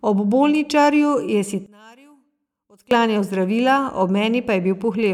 Ob bolničarju je sitnaril, odklanjal zdravila, ob meni pa je bil